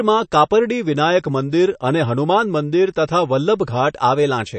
કાપરડી વિનાયક મંદિર અને હનુમાન મંદિર તથા વલ્લભઘાટ આવેલાં છે.